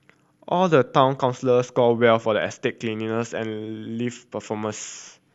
all the town scored well for the estate cleanliness and lift performance